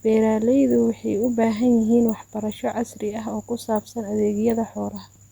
Beeralaydu waxay u baahan yihiin waxbarasho casri ah oo ku saabsan adeegyada xoolaha.